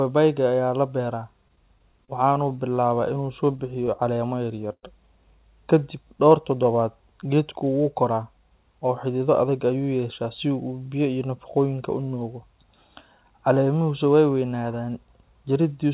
babaayga ayaa la beeraa, waxaana uu bilaabaa inuu soo bixiyo caleemo yaryar. Ka dib dhowr toddobaad, geedku wuu koraa oo xididdo adag ayuu yeeshaa si uu biyaha iyo nafaqooyinka u nuugo. Caleemihiisu way weynaadaan, jiridiisuna